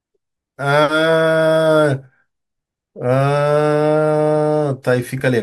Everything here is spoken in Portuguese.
Ah, ah, tá. E fica